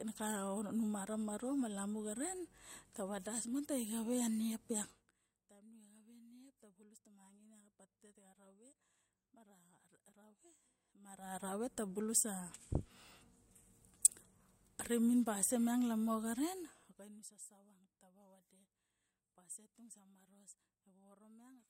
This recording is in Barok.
o nu mara maru na manong ka lumom ytaem nu exeve niep yak ta bulus tomangain patete xa rave mara mara ra rave tabulus la rimin basie tung sa marose vovoro miang